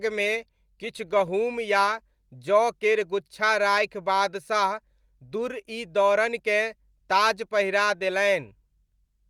पागमे किछु गहूम या जौ केर गुच्छा राखि बादशाह, दुर्र इ दौरनकेँ ताज पहिरा देलनि।